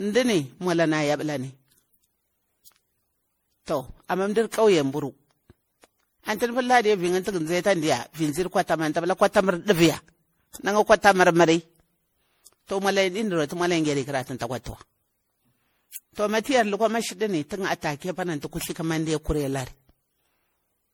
mdani walani a yaɗulani to amma mdar kauye mburu mda pula cewwa viyini tu gah zi atani virzir kwatam kwatam ɗuvuya na'nya kwatamur mri to maulani adidir wa tunta 'yari ƙarari ta kwa tuwa amma tu yar lukwa mashiduni antu atake ƙamande kuthli kure lari